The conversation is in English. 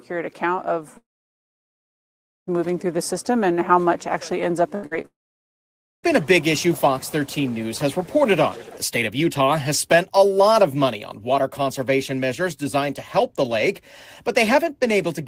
accurate account of moving through the system and how much actually ends up in Great been a big issue Fox 13 News has reported on. The state of Utah has spent a lot of money on water conservation measures designed to help the lake, but they haven't been able to